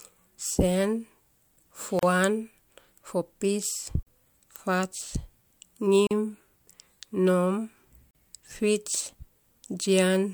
Sen, fuan, fopis, fats, ngim, nom, fits, jian,